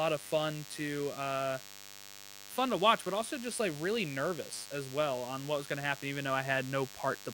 lot of fun to uh, fun to watch, but also just like really nervous as well on what was going to happen, even though I had no part to